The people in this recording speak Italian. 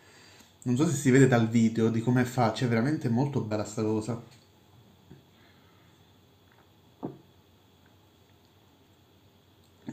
Non so se si vede dal video di come fa, cioè veramente molto bella sta cosa.